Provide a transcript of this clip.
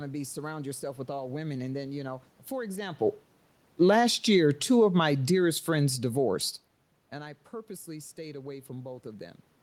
to be surround yourself with all women. And then, you know, for example, last year, two of my dearest friends divorced, and I purposely stayed away from both of them